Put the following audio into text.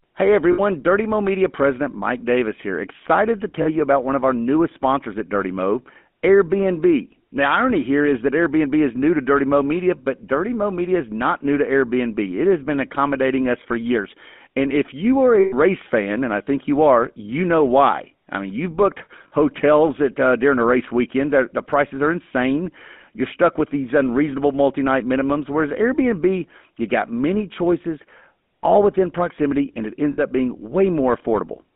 Hey everyone, Dirty Mo Media President Mike Davis here. Excited to tell you about one of our newest sponsors at Dirty Mo, Airbnb. The irony here is that Airbnb is new to Dirty Mo Media, but Dirty Mo Media is not new to Airbnb. It has been accommodating us for years. And if you are a race fan, and I think you are, you know why. I mean, you've booked hotels at uh, during a race weekend. They're, the prices are insane. You're stuck with these unreasonable multi-night minimums. Whereas Airbnb, you got many choices all within proximity, and it ends up being way more affordable.